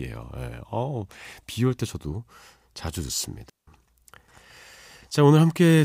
곡이에요. 예. 비올 때 저도 자주 듣습니다. 자, 오늘 함께